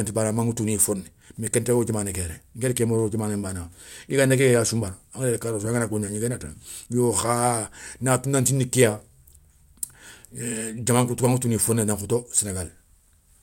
ganta bana manga touniya foné mais kento diamané ké yéré nké da ken wori wo diamané nbana. Yigandé kéké a sou nbana angana daga kara sou angana golgna a gniguéna ta yo kha na tou nanti ni ké ya, diamnan koutou kou aŋa touni foné nan khoto sénégal.